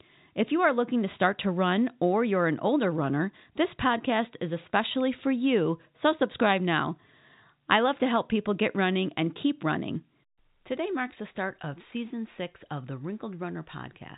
If you are looking to start to run or you're an older runner, this podcast is especially for you, so subscribe now. I love to help people get running and keep running. Today marks the start of season six of the Wrinkled Runner podcast.